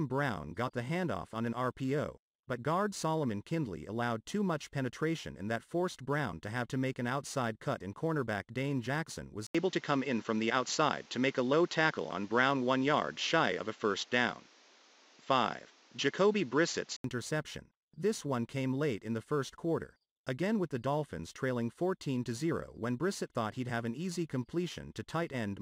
Brown got the handoff on an RPO, but guard Solomon Kindley allowed too much penetration and that forced Brown to have to make an outside cut and cornerback Dane Jackson was able to come in from the outside to make a low tackle on Brown one yard shy of a first down. 5. Jacoby Brissett's interception. This one came late in the first quarter, again with the Dolphins trailing 14-0 when Brissett thought he'd have an easy completion to tight end